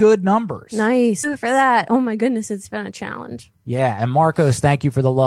good numbers. Nice. you for that. Oh my goodness, it's been a challenge. Yeah, and Marcos, thank you for the